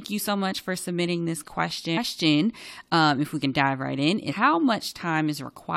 you so much for submitting this question. question, um, if we can dive right in, is how much time is